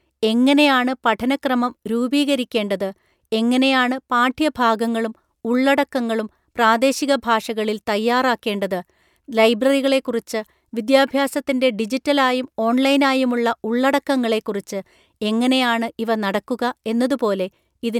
എങ്ങനെയാണ് പഠനക്രമം രൂപീകരിക്കേണ്ടത്, എങ്ങനെയാണ് പാഠ്യഭാഗങ്ങളും ഉള്ളടക്കങ്ങളും പ്രാദേശിക ഭാഷകളിൽ തയ്യാറാക്കേണ്ടത് , ലൈബ്രറികളെക്കുറിച്ച്, വിദ്യാഭ്യാസത്തിന്റെ ഡിജിറ്റലായും ഓൺലൈനായുമുള്ള ഉള്ളടക്കങ്ങളെ കുറിച്ച്, എങ്ങനെയാണ് ഇവ നടക്കുക, എന്നതുപോലെ